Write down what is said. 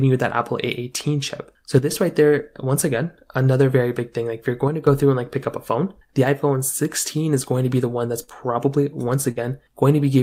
you that Apple A18 chip. So this right there, once again, another very big thing. Like if you're going to go through and like pick up a phone, the iPhone 16 is going to be the one that's probably once again going to be giving